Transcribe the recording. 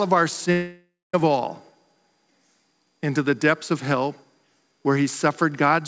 of our sin of all into the depths of hell where he suffered God's